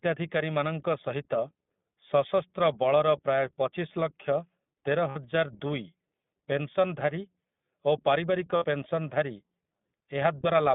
ହିତାଧିକାରୀମାନଙ୍କ ସହିତ ସଶସ୍ତ୍ର ବଳର ପ୍ରାୟ ପଚିଶଲକ୍ଷ ତେରହଜାରଦୁଇ ପେନ୍‌ସନ୍‌ଧାରୀ ଓ ପାରିବାରିକ ପେନ୍‌ସନ୍‌ଧାରୀ ଏହାଦ୍ୱାରା